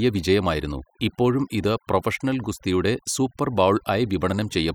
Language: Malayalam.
വിജയമായിരുന്നു, ഇപ്പോഴും ഇത് പ്രൊഫഷണൽ ഗുസ്തിയുടെ സൂപ്പർ ബൗൾ ആയി വിപണനം